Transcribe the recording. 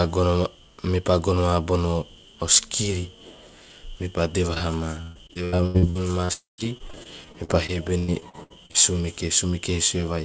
gono- mepa gono na bono o sikira mepa dee vahama. Dema amaa bono ma skiri ma paa hee bene e sumeke, e sumeke sue vai